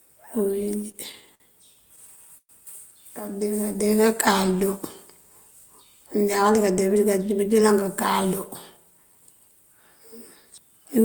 ţí bëëwín injí. Diná kalëdu ndáank káande bëënjílan káakalëdu. Ţí